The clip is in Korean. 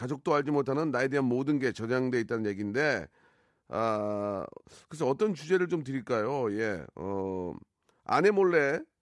가족도 알지 못하는 나에 대한 모든 게 저장돼 있다는 얘기인데 아 그래서 어떤 주제를 좀 드릴까요? 예, 어 아내 몰래